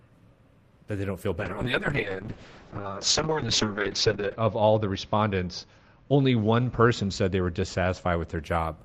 that they don't feel better. On the other hand, uh, somewhere in the survey it said that of all the respondents, only one person said they were dissatisfied with their job.